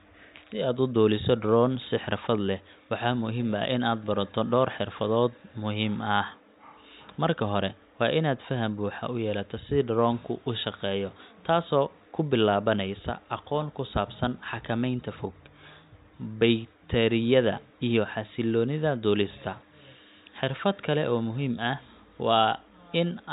Si aad u duuliso drone si xirfad leh, waxaa muhiim ah in aad barato dhowr xirfadood muhiim ah. Marka hore, waa inaad faham buuxa u yeelataa sida drone ku u shaqeeyo taasoo ku bilaabaneysa aqoon ku saabsan xakamaynta fog(remote control), baytariyada, iyo xasiloonida duulista. Xirfad kale oo muhiim ah waa in